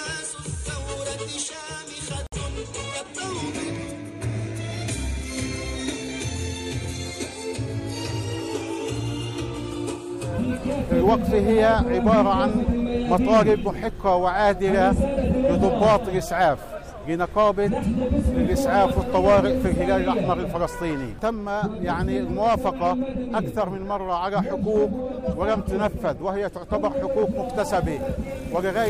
شامخة الوقف هي عبارة عن مطالب محقة وعادلة لضباط الإسعاف لنقابه الاسعاف والطوارئ في الهلال الاحمر الفلسطيني تم يعني الموافقه اكثر من مره على حقوق ولم تنفذ وهي تعتبر حقوق مكتسبه ولغايه